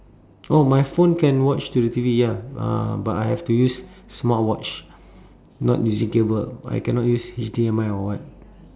oh my phone can watch to the T_V ya uh but I have to use smart watch not using cable I cannot use H_D_M_I or what